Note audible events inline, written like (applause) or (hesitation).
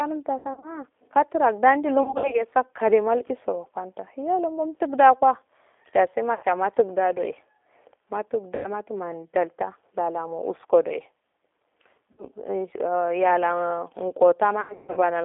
numtu jama katra lda lumddu stakallema iligolo fanta hiyo longudo fattah dashi masha mattu dda doehy mattuda matuma datta lala mushw ehey (hesitation) yala ngotama njirmanl